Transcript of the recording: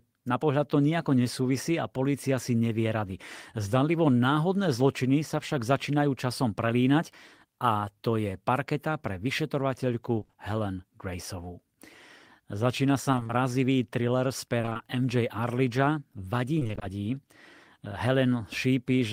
na pohľad to nejako nesúvisí a polícia si nevie rady. Zdanlivo náhodné zločiny sa však začínajú časom prelínať a to je parketa pre vyšetrovateľku Helen Graceovú. Začína sa mrazivý thriller z pera MJ Arlidža Vadí nevadí, Helen šípi, že